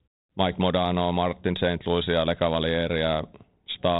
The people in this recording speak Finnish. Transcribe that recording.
Mike Modano, Martin St. Louisia, Le Cavalieria,